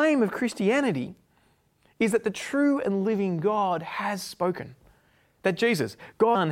claim of Christianity is that the true and living God has spoken. That Jesus, God Son,